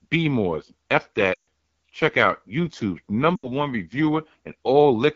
B More's F That. Check out YouTube's number one reviewer and all